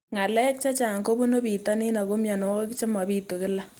Ng'alek chechang' kopunu pitonin ako mianwogik che mapitu kila